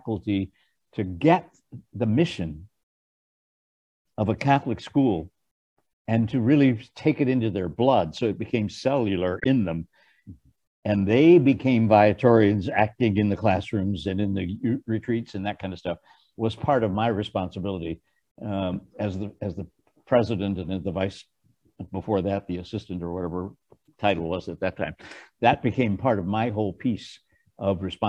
faculty to get the mission of a Catholic school and to really take it into their blood. So it became cellular in them. And they became Viatorians acting in the classrooms and in the retreats and that kind of stuff was part of my responsibility um, as, the, as the president and the vice, before that, the assistant or whatever title was at that time. That became part of my whole piece of